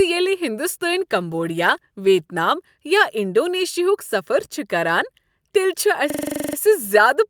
ییٚلہ ہندوستٲنۍ Cambodia, Vietnam یا انڈونیشیاہک سفر چھ کران تیٚلہ چھ اسہ زیادٕ